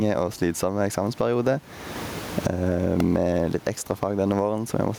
og slitsom eksamensperiode, med litt ekstrafag denne våren som jeg